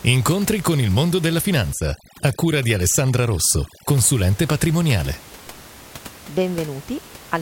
Incontri con il mondo della finanza, a cura di Alessandra Rosso, consulente patrimoniale. Benvenuti al